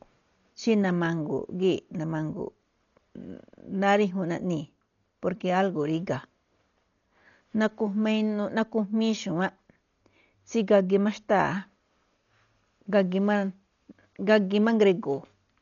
xí namanguu̱ꞌ gíi̱ꞌ namangu̱u̱ꞌ, náá rí juun naꞌnii̱, porke álgo̱ ríga̱, nakuj nakujmiin xu̱wánꞌ, tsí gagi máꞌ xtáa, gagi máꞌ ngrigo̱o̱,